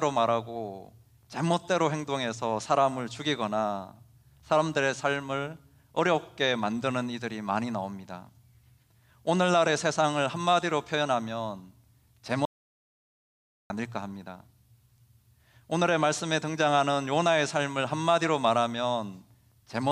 말하고 제멋대로 행동해서 사람을 죽이거나 사람들의 삶을 어렵게 만드는 이들이 많이 나옵니다. 오늘날의 세상을 한마디로 표현하면 제멋대로의 아닐까 합니다. 오늘의 말씀에 등장하는 요나의 삶을 한마디로 말하면